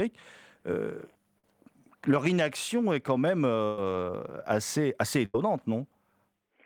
Euh, leur inaction est quand même euh, assez, assez étonnante, non